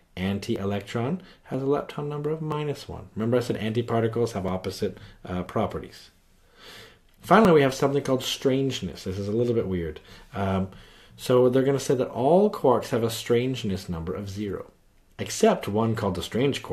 anti-electron has a lepton number of minus 1. Remember I said antiparticles have opposite uh, properties. Finally, we have something called strangeness. This is a little bit weird. Um, so they're going to say that all quarks have a strangeness number of 0, except one called the strange